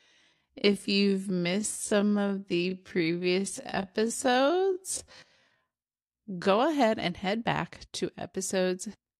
If you've missed some of the previous episodes, go ahead and head back to episodes